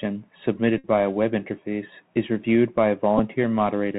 submitted via a Web interface, is reviewed by a volunteer moderator.